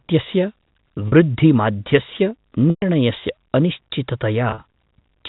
इत्यस्य वृद्धिमाध्यस्य निर्णयस्य अनिश्चिततया